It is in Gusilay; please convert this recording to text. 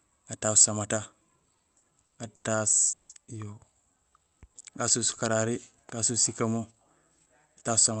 étaas usamata, gataas yo, gasuus ukarari, gasuus sikamo, étaas usamata.